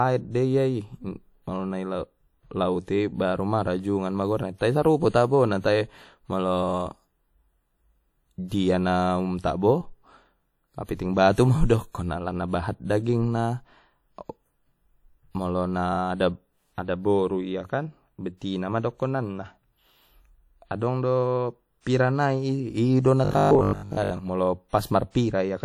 de ia i molo na i lau-lauti baruma rajungan ma goarna tai sarupo tabo na tai molo, dia na um tabo kapiting batu ma u dokkon alana bahat dagingna molo na adab-adaboru ia kan betina ma dokonanna adong do pira nai i ido na tabona kadang molo pas marpira ia